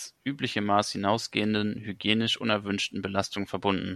übliche Maß hinausgehenden, hygienisch unerwünschten Belastung verbunden.